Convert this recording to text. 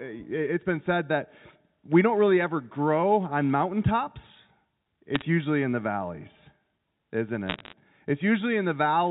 it's been said that we don't really ever grow on mountaintops. It's usually in the valleys, isn't it? It's usually in the valleys